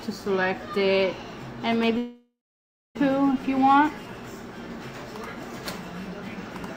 to select it and maybe two if you want.